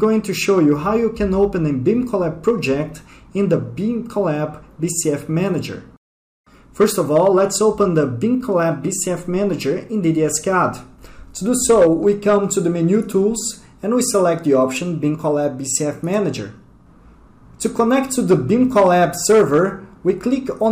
going to show you how you can open a BIMCollab project in the BIMCollab BCF Manager. First of all, let's open the BIMCollab BCF Manager in DDSCAD. To do so, we come to the menu tools and we select the option BIMCollab BCF Manager. To connect to the BIMCollab server, we click on